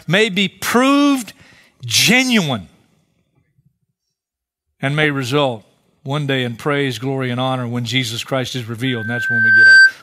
may be proved genuine and may result one day in praise, glory, and honor when Jesus Christ is revealed. And that's when we get our